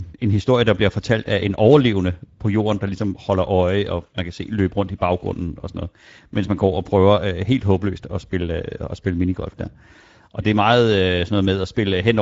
en historie, der bliver fortalt af en overlevende på jorden, der ligesom holder øje, og man kan se løbe rundt i baggrunden og sådan noget, mens man går og prøver øh, helt håbløst at spille, øh, at spille minigolf der. Og det er meget øh, sådan noget med at spille hen